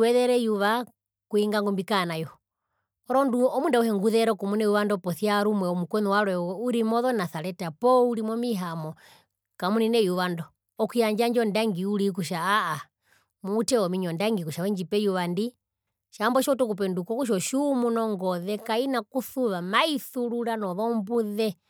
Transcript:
wendjiwesere eyuva kwinga ngumbiakara nayo orondu omundu auhe nguzera okumuna eyuva ndo posia rumwe omukwenu warwe uri mozonasareta poo uri momiihamo kamunine eyuva ndo okuyandja indyo ndangi uriri kutja aahaa muute wominyo ndangi kutja wendjipe eyuva ndi, tjambo tjiwautu okupenduka okutja otjiumuna ongoze kaina kusuva maisurura nozombuze